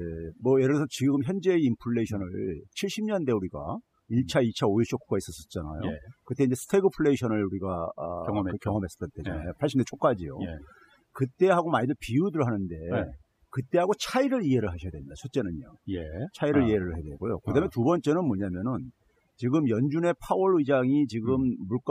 뭐 예를 들어서 지금 현재의 인플레이션을 70년대 우리가 1차, 음. 2차 오일 쇼크가 있었었잖아요. 예. 그때 이제 스태그플레이션을 우리가 아, 경험했죠. 그 경험했었던 때잖아요. 예. 80년대 초까지요. 예. 그때하고 많이들 비유들 하는데 예. 그때하고 차이를 이해를 하셔야 됩니다. 첫째는요. 예. 차이를 아. 이해를 해야 되고요. 그다음에 아. 두 번째는 뭐냐면은 지금 연준의 파월 의장이 지금 음. 물가